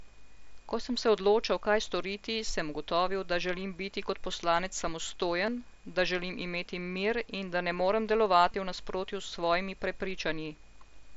Ko sem se odločal, kaj storiti, sem ugotovil, da želim biti kot poslanec samostojen, da želim imeti mir in da ne morem delovati v nasprotju s svojimi prepričanji.